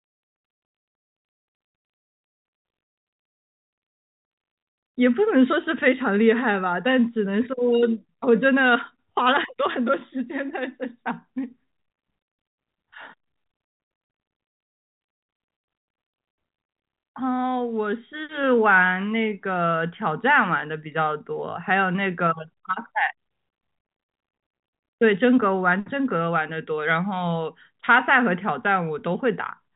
也不能说是非常厉害吧，但只能说我我真的花了很多很多时间在这上。哦，我是玩那个挑战玩的比较多，还有那个对真格玩真格玩的多，然后插赛和挑战我都会打。